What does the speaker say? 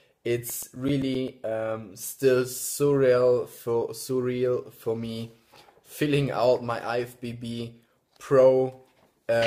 It's really um, still surreal for surreal for me filling out my IFBB pro